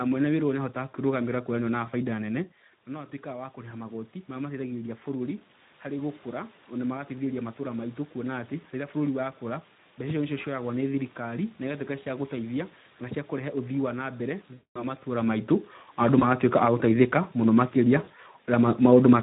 mwene wĩra ũyũ nĩ ahotaga kwĩrũgamĩrĩra kuona nĩ onaga baita nene, na no atuĩkaga wa kũrĩha magooti marĩa mateithagĩrĩria bũrũri harĩ gũkũra. Ona magateithĩrĩria matũũra maitũ kuona atĩ rĩrĩa bũrũri wakũra, mbeca ico nĩcio cioyagwo nĩ thirikari na igatuĩka cia gũteithia kana cia kũrehe ũthii wa na mbere matũra maitũ. Ona andũ magatuĩka agũteithĩka mũno makĩria na maũndũ